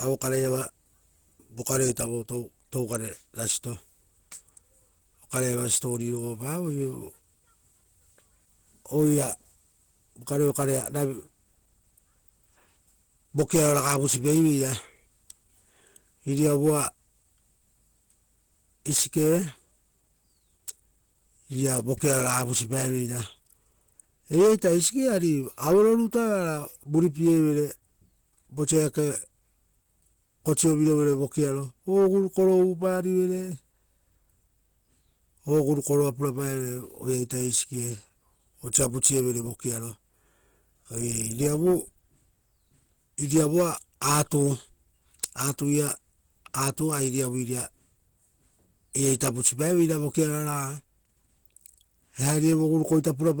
aue kareiava vokareoita votoukare rasito. Okarea iava siposipopavoi. Vokareo okarea vokiaro raga vusipaiveira. Iriavua isiike, iria vokiaro raga vusipaeveira-eiraita isiike ari auero rutua evara oara vuripievere, vosa kosiovirovere vokiaro. Gurukoara uvuparivere oara purapaevere eira isiike vosia vusievere vokiaro. Oire iriavua aatu, aatu a iriavu iria vusipaeve-ira vokiaro raga. Eari evo gurukoita purapaivere